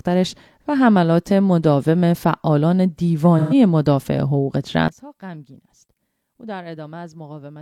دخترش و حملات مداوم فعالان دیوانه مدافع حقوق ترنس ها غمگین است. او در ادامه از مقاومت